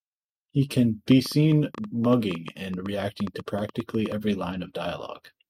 He can be seen mugging and reacting to practically every line of dialogue.